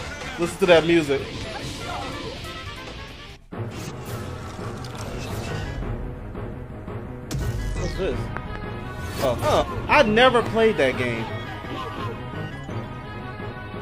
Listen to that music. What's this? Oh, I never played that game.